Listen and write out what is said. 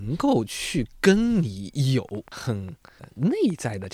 够去跟你有很内在的这